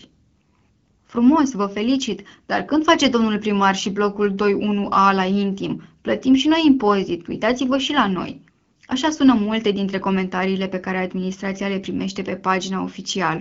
Frumos, vă felicit, dar când face domnul primar și blocul 21A la intim? Plătim și noi impozit, uitați-vă și la noi. Așa sună multe dintre comentariile pe care administrația le primește pe pagina oficială,